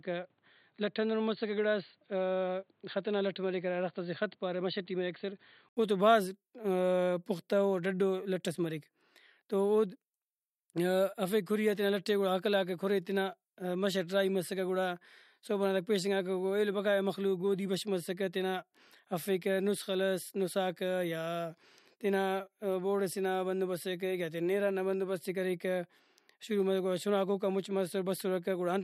لٹ ہندنو مسکہ گڑاس خط ئنا لٹ مریک ہرا درخت سے خط پارہ مش ٹی مریک او تو بھاز پختہ او ڈڈو لٹ ئس مریک تو اود ہرفتے کھریئا تینا لٹے گڑا ہکلاکہ کھرے تینا مشٹ راہی مسکہ گڑا صوب ئنا داکا پیشتنگاکہ گڑا ایلو بقایا مخلوق گودی بش مسکہ تینا ہرفیکہ نسخل ئس نُساکہ یا تینا بوڑ ئسے نا بندوستے کریکہ یا تینا ارغ نا بندوبست ئے کریکہ شروع مسکہ گڑا چُھناک اوکا مُچ مسر بسرکہ گڑا